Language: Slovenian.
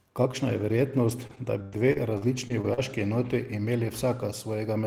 Kakšna je verjetnost, da bi dve različni vojaški enoti imeli vsaka svojega